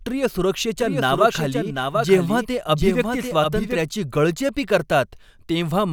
सुरक्षेच्या नावाखाली जेव्हा ते अभिव्यक्ती स्वातंत्र्याची गळचेपी करतात तेव्हा